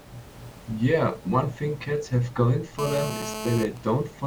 Yeah, one thing cats have going for them is that they don't follow